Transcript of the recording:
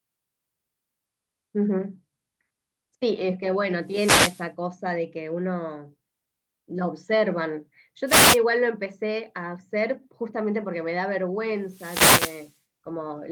Ujú. Sí, es que bueno, tiene esa cosa de que uno lo observan. Yo también igual lo empecé a hacer justamente porque me da vergüenza que me, como